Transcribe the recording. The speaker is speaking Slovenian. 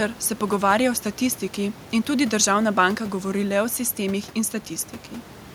se pogovarja o statistiki in tudi državna banka govori le o sistemih in statistiki.